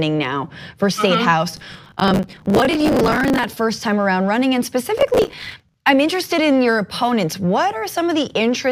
now for state mm-hmm. house. Um, what did you learn that first time around running, and specifically? I'm interested in your opponents. What are some of the interests